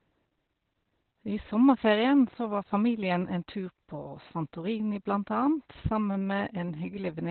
I sommerferien så var familien en tur på Santorini, blant annet, sammen med en hyggelig